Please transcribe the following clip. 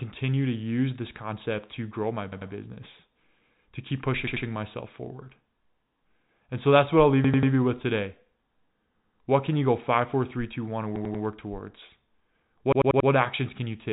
continue to use this concept to grow my business, to keep pushing myself forward. And so that's what I'll leave you with today. What can you go 5, 4, 3, 2, 1 and work towards? What actions can you take